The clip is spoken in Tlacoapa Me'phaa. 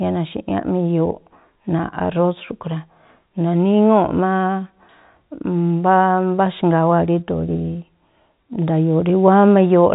yáá na̱xi̱ꞌñáꞌ má iyooꞌ náa̱ꞌ arrós xúꞌkhui̱ rá. Na̱níŋúꞌ má mbá mbaxngaa wáa̱ rído̱o̱ rí nda̱yo̱o̱ rí wáma iyooꞌ